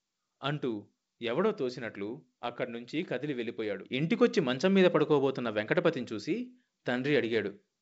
అంటూ ఎవడో తోసినట్లు అక్కడి నుంచి కదిలి వెళ్ళిపోయాడు ఇంటికొచ్చి మంచం మీద పడుకోబోతున్న వెంకటపతిని చూసి తండ్రి అడిగాడు